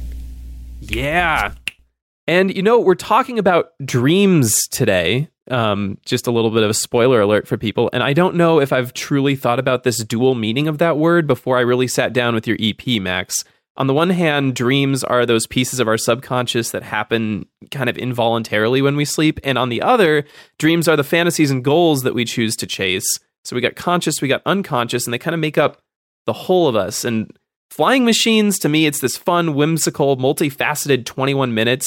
Yeah. And you know, we're talking about dreams today, um, just a little bit of a spoiler alert for people. And I don't know if I've truly thought about this dual meaning of that word before I really sat down with your EP, Max. On the one hand, dreams are those pieces of our subconscious that happen kind of involuntarily when we sleep. And on the other, dreams are the fantasies and goals that we choose to chase. So we got conscious, we got unconscious, and they kind of make up the whole of us. And Flying Machines, to me, it's this fun, whimsical, multifaceted 21 minutes